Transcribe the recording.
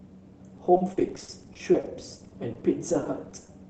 Home Fix Schweppes and Pizza Hut